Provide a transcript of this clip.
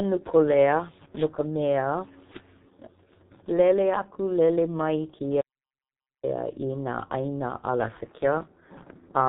Manu Kolea, no ka mea lele aku lele mai kēia kolea i nā ʻaina Alaseka